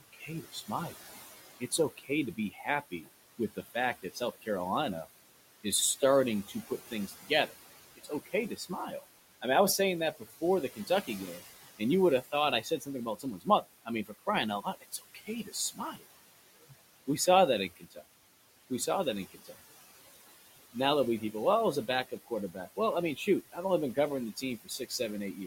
okay to smile. It's okay to be happy with the fact that South Carolina is starting to put things together. It's okay to smile. I mean, I was saying that before the Kentucky game, and you would have thought I said something about someone's mother. I mean, for crying out loud, it's okay to smile. We saw that in Kentucky. We saw that in Kentucky now there'll be people, well, as a backup quarterback. Well, I mean, shoot, I've only been covering the team for six, seven, eight